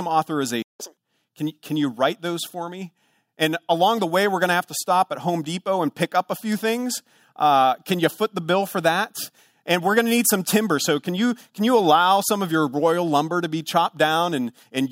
authorization. Can you, can you write those for me? And along the way, we're going to have to stop at Home Depot and pick up a few things. Uh, can you foot the bill for that? And we're going to need some timber. So, can you, can you allow some of your royal lumber to be chopped down and, and